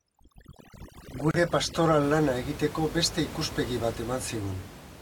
Gure pastoral lana egiteko beste ikuspegi bat eman zigun.